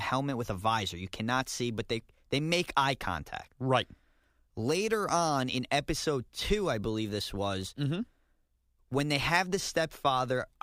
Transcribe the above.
helmet with a visor. You cannot see, but they they make eye contact. Right. Later on in episode two, I believe this was, mm-hmm. when they have the stepfather